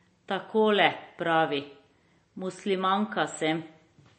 Takole pravi: 'Muslimanka sem.